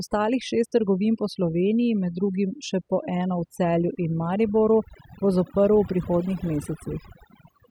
Preostalih šest trgovin po Sloveniji, med drugim še po eno v Celju in Mariboru, bo zaprl v prihodnjih mesecih.